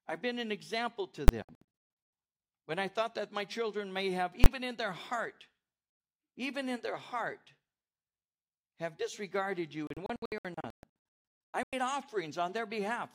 I've been an example to them. When I thought that my children may have, even in their heart, even in their heart, have disregarded you in one way or another, I made offerings on their behalf.